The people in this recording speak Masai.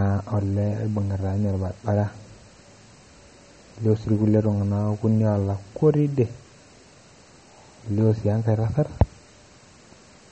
naa olee oibung'ita ninye orbaribara. Elio si irkulie tung'anak okuni olakwa otii idie. Elio si enkae tasat,